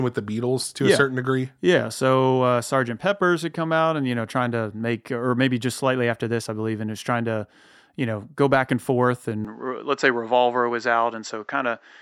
with the Beatles to yeah. a certain degree? Yeah. So uh, Sergeant Pepper's had come out and, you know, trying to make, or maybe just slightly after this, I believe, and was trying to you know, go back and forth. And let's say Revolver was out. And so kind of